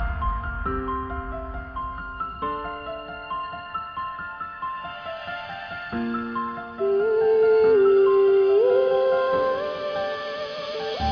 暖。